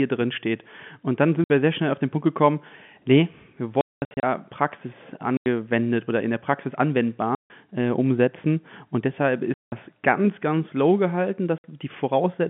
drin steht. Und dann sind wir sehr schnell auf den Punkt gekommen, nee, wir wollen das ja praxisangewendet oder in der Praxis anwendbar äh, umsetzen. Und deshalb ist das ganz, ganz low gehalten, dass die Voraussetzungen